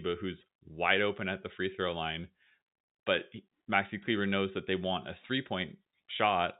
who's wide open at the free throw line. But Maxi Kleber knows that they want a three point shot